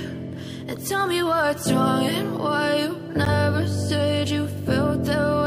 And tell me what's wrong and why you never said you felt that